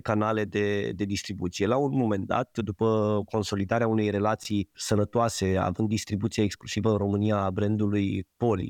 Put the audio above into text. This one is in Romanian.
canale de, de distribuție. La un moment dat, după consolidarea unei relații sănătoase, având distribuția exclusivă în România a brandului Poli